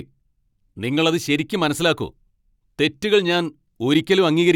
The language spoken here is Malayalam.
നിങ്ങൾ അത് ശരിക്ക് മനസ്സിലാക്കൂ. തെറ്റുകൾ ഞാൻ ഒരിക്കലും അംഗീകരിക്കില്ല.